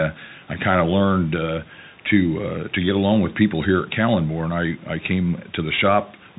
of I kind of learned uh, to uh, to get along with people here at and I I came to the shop